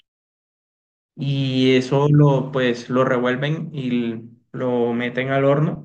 Y eso lo, pues, lo revuelven y l- lo meten al horno